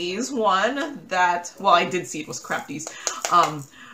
Ease one that, well, I did see it was Craft Ease. Um,